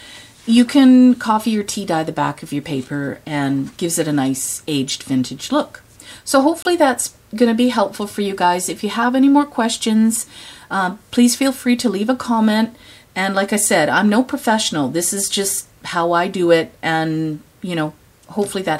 you can coffee or tea dye the back of your paper and gives it a nice aged vintage look. So hopefully that's going to be helpful for you guys. If you have any more questions, uh, please feel free to leave a comment. And like I said, I'm no professional. This is just how I do it. And, you know, hopefully that